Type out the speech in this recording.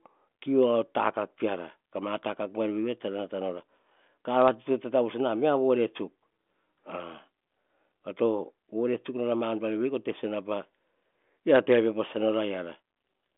kiukiu ove takak peara. Ka ma takak me buar veri tsara nata nora. Ka ar va ti to ta tavuts nor. Baim a vore tsuk. Yiara to vore tsuk nora a ma ar buar veri, ko te sisiona, yiara to epepo sasa nora eara,